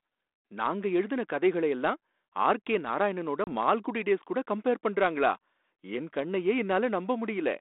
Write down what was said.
நாங்க எழுதுன கதைகள எல்லாம் ஆர் கே நாராயணனோட மால்குடி டேஸ் கூட கம்பேர் பண்றாங்களா, என் கண்ணையே என்னால நம்ப முடியல!